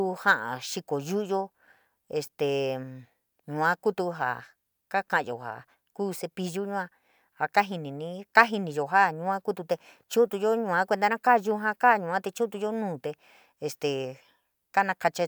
yua te, chu’utuyo nu te este kanakachatuyo